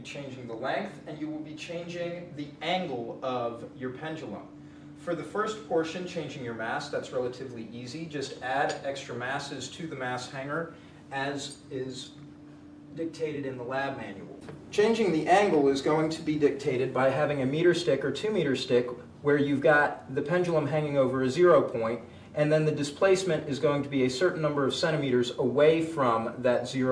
changing the length, and you will be changing the angle of your pendulum. For the first portion, changing your mass, that's relatively easy. Just add extra masses to the mass hanger as is dictated in the lab manual. Changing the angle is going to be dictated by having a meter stick or two meter stick where you've got the pendulum hanging over a zero point and then the displacement is going to be a certain number of centimeters away from that zero